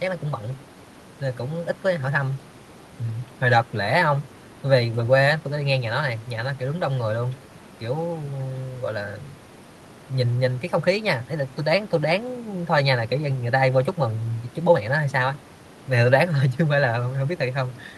chắc nó cũng bận nên cũng ít có hỏi thăm ừ. hồi đợt lễ không tôi về về quê á, tôi có đi ngang nhà nó này nhà nó kiểu đúng đông người luôn kiểu gọi là nhìn nhìn cái không khí nha thế là tôi đoán tôi đoán thôi nha là kiểu dân người ta hay vô chúc mừng chứ bố mẹ nó hay sao á này tôi đoán thôi chứ không phải là không, không biết thiệt không